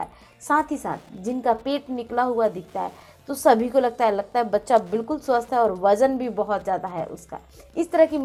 है साथ ही साथ जिनका पेट निकला हुआ दिखता है तो सभी को लगता है लगता है बच्चा बिल्कुल स्वस्थ है और वज़न भी बहुत ज़्यादा है उसका इस तरह की